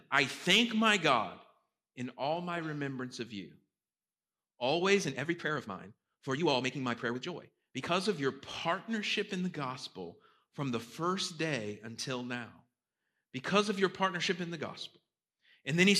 I thank my God in all my remembrance of you, always in every prayer of mine, for you all making my prayer with joy, because of your partnership in the gospel from the first day until now. Because of your partnership in the gospel. And then he